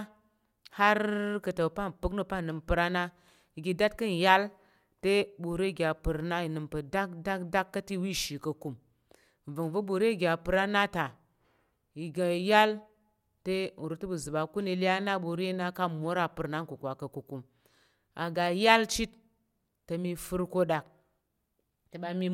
har ka to pang pak nu pang nəm pər ana iga dat ka̱ yal te wu rege a pər na inəm pa dak dak dak ka̱ te iwong ishi ka kum va̱ngva̱ ɓu rege a per ana ta iga iyal te wur tewu zip akun ilya na wu rena ka mor a per na kukwa ke kum aga yal chit te mi firko rak ta ɓa mi